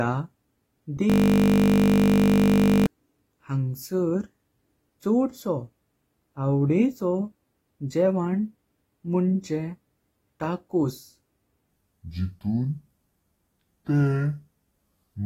हंसर चवदसो आवडचो जेवण म्हणजे टाकोस जिथून। ते